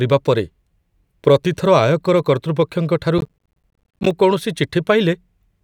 କରିବା ପରେ, ପ୍ରତି ଥର ଆୟକର କର୍ତ୍ତୃପକ୍ଷଙ୍କ ଠାରୁ ମୁଁ କୌଣସି ଚିଠି ପାଇଲେ